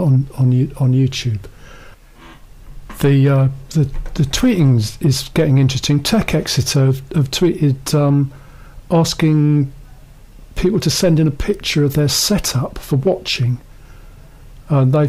on on on YouTube. The uh, the the tweeting is getting interesting. Tech Exeter have, have tweeted um, asking people to send in a picture of their setup for watching. Uh, they've